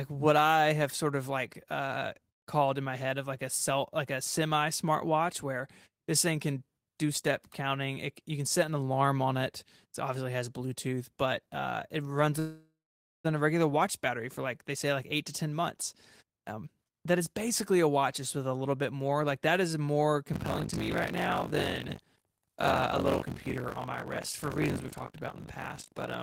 like what I have sort of like uh called in my head of like a cell, like a semi smartwatch where this thing can do step counting. It, you can set an alarm on it. It obviously has Bluetooth, but uh, it runs on a regular watch battery for like they say like eight to ten months. Um, that is basically a watch, just with a little bit more. Like that is more compelling to me right now than uh, a little computer on my wrist for reasons we've talked about in the past. But um,